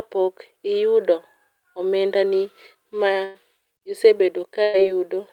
pok iyudo omendani ma isebedo ka iyudo